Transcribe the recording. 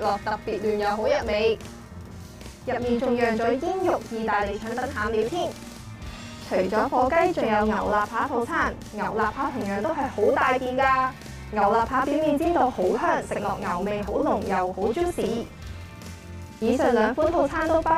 落特别嫩又好入味，入面仲酿咗烟肉、意大利肠等馅料添。除咗火鸡，仲有牛肋扒套餐，牛肋扒同样都系好大件噶。牛肋排表面煎到好香，食落牛味好浓，又好 juicy。以上两款套餐都包